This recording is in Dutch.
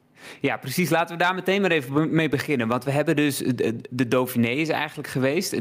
Ja, precies. Laten we daar meteen maar even mee beginnen. Want we hebben dus de, de Dauphiné is eigenlijk geweest.